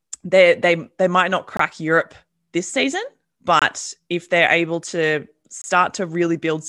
they they they might not crack Europe this season, but if they're able to start to really build